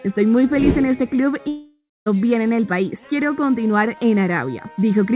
Estoy muy feliz en este club bien en el país. Quiero continuar en Arabia, dijo